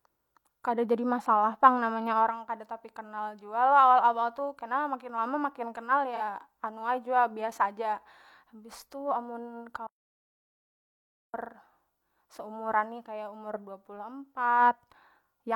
kada jadi masalah pang namannya orang kada tapi kenal jua lo awal- awal tu kena makin lama makin kenal ya anu ai jua biasa ja habis tu amun kawanan seumuran ni kaya umur dua puluh empat yang